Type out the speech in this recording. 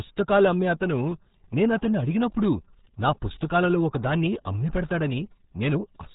పుస్తకాలు అమ్మే అతను నేను అతన్ని అడిగినప్పుడు నా పుస్తకాలలో ఒకదాన్ని అమ్మిపెడతాడని నేను